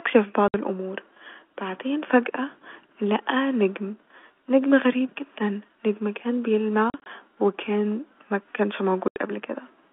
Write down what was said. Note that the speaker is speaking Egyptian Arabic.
بعض الأمور بعدين فجأة لقى نجم ، نجم غريب جدا نجم كان بيلمع وكان مكانش موجود قبل كده